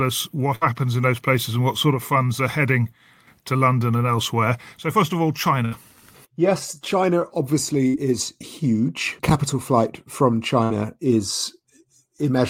us what happens in those places and what sort of funds are heading to London and elsewhere. So, first of all, China. Yes, China obviously is huge. Capital flight from China is